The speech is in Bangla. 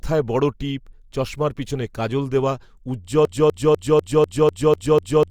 মাথায় বড় টিপ, চশমার পিছনে কাজল দেওয়া, উজ্জ্বল